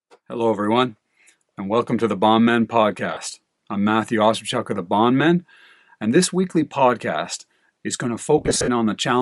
Hello, everyone, and welcome to the Bondmen Podcast. I'm Matthew Osterchuk of the Bondmen, and this weekly podcast is going to focus in on the